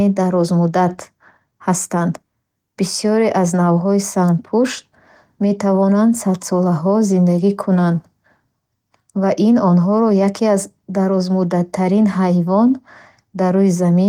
дарозмуддат астанд. Бисёре аз навъҳои сангпушт метавонанд садсолаҳо зиндагӣ кунанд, ва ин онҳоро яке аз дарозумртарин ҳайвонот дар рӯи замин